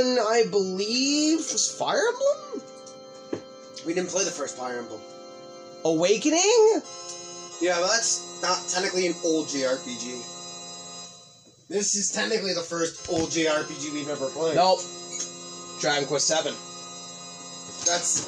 I believe, was Fire Emblem? We didn't play the first Fire Emblem. Awakening? Yeah, but that's not technically an old JRPG. This is technically the first old JRPG we've ever played. Nope. Dragon Quest Seven. That's